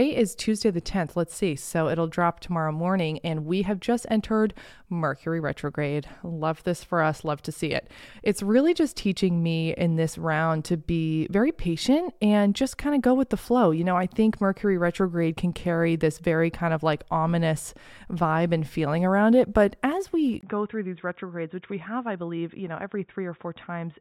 is Tuesday the 10th. Let's see. So it'll drop tomorrow morning and we have just entered Mercury retrograde. Love this for us. Love to see it. It's really just teaching me in this round to be very patient and just kind of go with the flow. You know, I think Mercury retrograde can carry this very kind of like ominous vibe and feeling around it, but as we go through these retrogrades, which we have I believe, you know, every 3 or 4 times